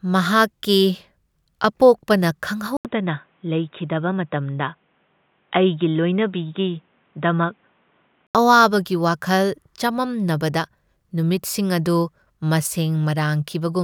ꯃꯍꯥꯛꯀꯤ ꯑꯄꯣꯛꯄꯅ ꯈꯪꯍꯧꯗꯅ ꯂꯩꯈꯤꯗꯕ ꯃꯇꯝꯗ ꯑꯩꯒꯤ ꯂꯣꯏꯅꯕꯤꯒꯤꯗꯃꯛ ꯑꯋꯥꯕꯒꯤ ꯋꯥꯈꯜ ꯆꯃꯝꯅꯕꯗ ꯅꯨꯃꯤꯠꯁꯤꯡ ꯑꯗꯨ ꯃꯁꯦꯡ ꯃꯔꯥꯡꯈꯤꯕꯒꯨꯝ